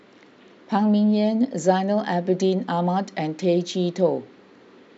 Phan Ming Yen Zainal Abidin Ahmad and Tay Chee Toh